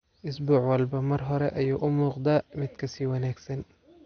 Isbuuc walba mar hore ayuu u muuqdaa mid ka sii wanaagsan.